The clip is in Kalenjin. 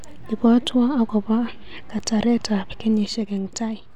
Ibwatwa akobo kataretap kenyisiek eng tai.